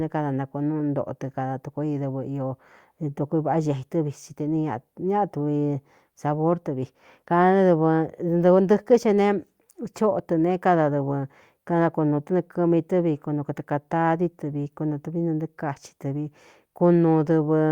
né kada nakuꞌon núu ntoꞌo tɨ kada tuko i dɨvɨ iō i tuko ivāꞌá gēetɨ́ vi site nññáꞌa tuvi sābór tɨ vi kāda dɨvɨ ntɨ̄kɨ́ che ne chóꞌo tɨ ne káda dɨvɨ kanakunūu tɨ́nɨkɨmi tɨ́ vi konuu kɨɨ kāta díí tɨ vi konu tɨvi nantɨɨkachi tɨ vi kuꞌun nuu dɨvɨ